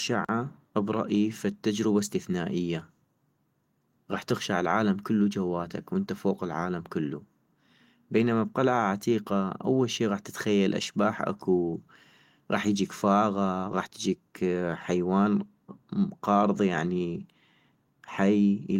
اغشعا برأيي فد تجربة استثنائية، غاح تغشع العالم كلتو جواتك وانت فوق العالم كلو ، بينما بقلعة عتيقة اول شي غاح تتخيل اشباح اكو غاح يجيك فاغة ، غاح يجيك حيوان مق-قارض يعني، حي الى